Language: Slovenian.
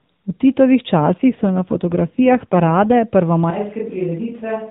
V Titovih časih so na fotografijah parade, prvomajske prireditve,